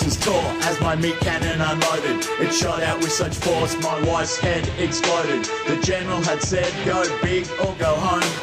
tore as my meat cannon unloaded. It shot out with such force, my wife's head exploded. The general had said, go big or go home.